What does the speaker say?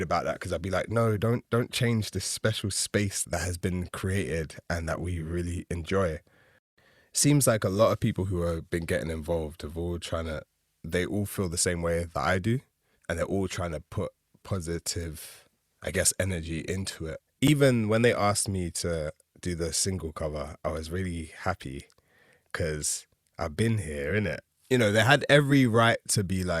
about that because I'd be like, no, don't, don't change this special space that has been created and that we really enjoy. Seems like a lot of people who have been getting involved have all trying to, they all feel the same way that I do, and they're all trying to put positive, I guess, energy into it even when they asked me to do the single cover, I was really happy because I've been here, in it. You know, they had every right to be